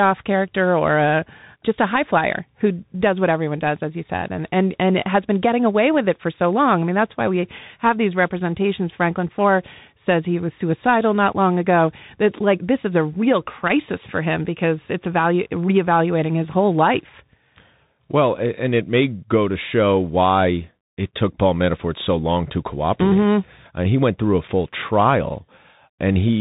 character or a just a high flyer who does what everyone does, as you said, and and and it has been getting away with it for so long. I mean, that's why we have these representations. Franklin Foer says he was suicidal not long ago. That like this is a real crisis for him because it's a value reevaluating his whole life. Well, and it may go to show why it took Paul Manafort so long to cooperate. Mm-hmm. Uh, he went through a full trial, and he,